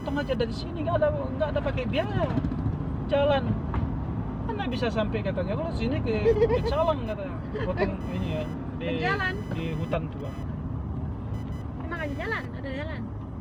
aja dari sini nggak ada nggak ada pakai biaya jalan mana bisa sampai katanya kalau sini ke, ke katanya potong ini ya di, di hutan tua emang ada jalan ada jalan